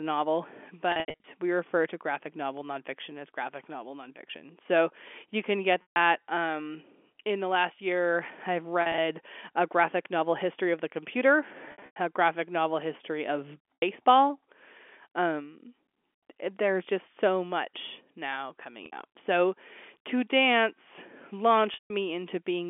novel, but we refer to graphic novel nonfiction as graphic novel nonfiction. So you can get that. Um, in the last year, I've read a graphic novel history of the computer, a graphic novel history of baseball. Um, there's just so much now coming out. So, To Dance launched me into being